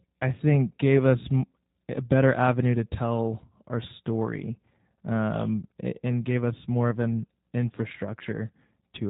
I think, gave us a better avenue to tell our story um, and gave us more of an infrastructure to